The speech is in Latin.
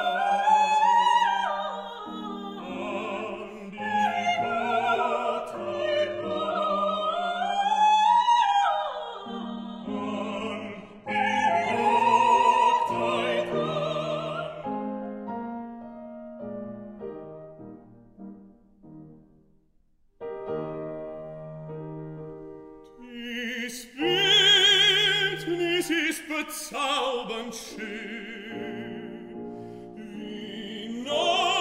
spielt, ist bezaubernd schön.